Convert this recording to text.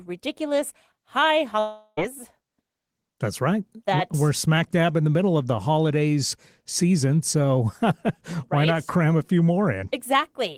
ridiculous high holidays. That's right. That we're smack dab in the middle of the holidays season, so why right? not cram a few more in? Exactly.